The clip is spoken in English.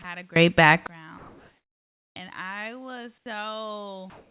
had a great background. And I was so,